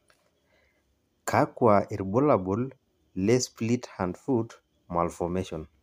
kakua irbulabol le Split hand foot malformation?